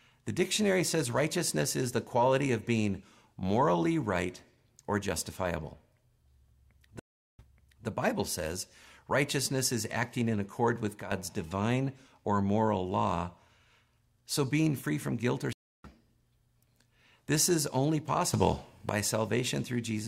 The dictionary says righteousness is the quality of being morally right or justifiable. The Bible says righteousness is acting in accord with God's divine or moral law, so being free from guilt or This is only possible by salvation through Jesus